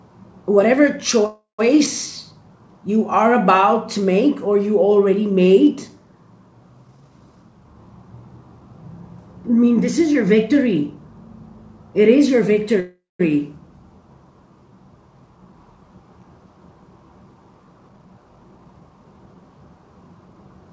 whatever choice you are about to make or you already made, I mean, this is your victory. It is your victory.